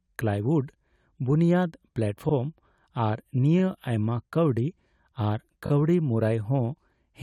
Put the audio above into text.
ᱠᱞᱟᱣᱩᱰᱼᱵᱩᱱᱤᱭᱟᱹᱫᱽ platform ᱟᱨ ᱱᱤᱭᱟᱹ ᱟᱭᱢᱟ ᱠᱟᱹᱣᱰᱤ ᱟᱨ ᱠᱟᱹᱣᱰᱤ ᱢᱩᱨᱟᱹᱭ ᱦᱚᱸ